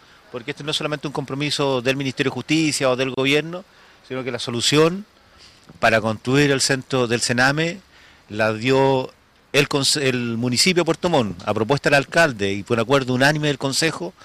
porque este no es solamente un compromiso del Ministerio de Justicia o del Gobierno, sino que la solución para construir el centro del Sename la dio el, el municipio de Puerto Montt, a propuesta del alcalde y por acuerdo unánime del Consejo,